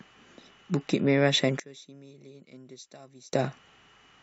Bukit Merah Central Simei Lane and the Star Vista